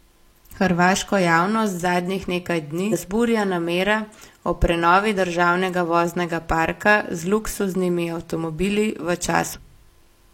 Hrvaško javnost zadnjih nekaj dni razburja namera o prenovi državnega voznega parka z luksuznimi avtomobili v času